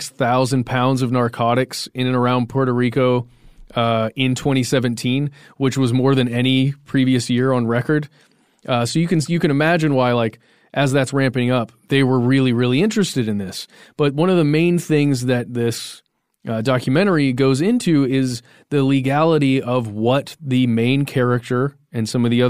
thousand pounds of narcotics in and around Puerto Rico uh, in 2017, which was more than any previous year on record. Uh, so you can you can imagine why like as that's ramping up, they were really really interested in this. But one of the main things that this uh, documentary goes into is the legality of what the main character and some of the